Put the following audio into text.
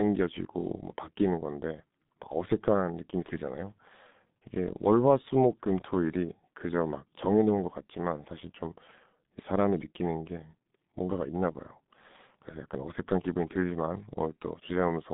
땡겨지고 뭐 바뀌는 건데 어색한 느낌이 들잖아요. 이게 월화수목금토일이 그저 막 정해놓은 것 같지만 사실 좀 사람이 느끼는 게 뭔가가 있나 봐요. 그래서 약간 어색한 기분이 들지만 오늘 또 주제 없는